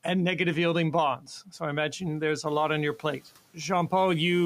and negative yielding bonds. So I imagine there's a lot on your plate. Jean Paul, you